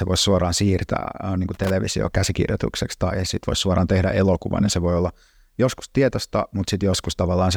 se voi suoraan siirtää niin kuin televisio käsikirjoitukseksi tai sitten voi suoraan tehdä elokuvan niin se voi olla joskus tietosta, mutta sitten joskus tavallaan se